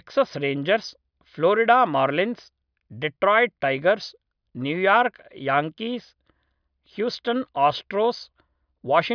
Texas Rangers, Florida Marlins, Detroit Tigers, New York Yankees, Houston Astros,